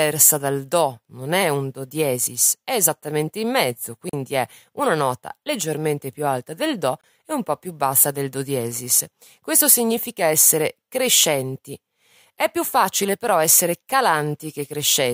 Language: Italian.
diversa dal Do, non è un Do diesis, è esattamente in mezzo, quindi è una nota leggermente più alta del Do e un po' più bassa del Do diesis. Questo significa essere crescenti, è più facile però essere calanti che crescenti,